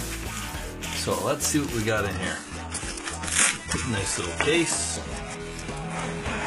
So let's see what we got in here. Nice little case.